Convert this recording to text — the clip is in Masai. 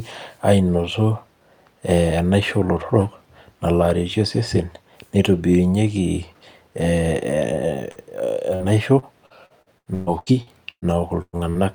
aanoto enaisho oolotorok. aitobir osesen. neitobirunyeki, enaisho naoki, naok iltunganak.